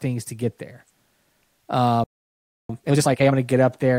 things to get there. Um, it was just like, hey, I'm gonna get up there.